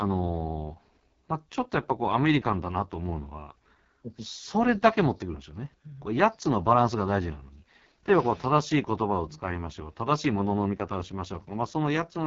のまあ、ちょっとやっぱこうアメリカンだなと思うのはそれだけ持ってくるんですよね。こう8つのバランスが大事なのに例えばこう正しい言葉を使いましょう正しいものの見方をしましょうとか、まあ、その8つの